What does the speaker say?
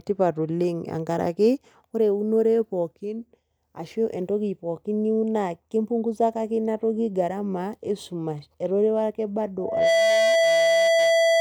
enetipat oleng tenkaraki ore ewunore pookin ashu entoki pookin niun naa kimpunguzaka ena toki gharama wee sumash eterewa ake olamei Bado enelakua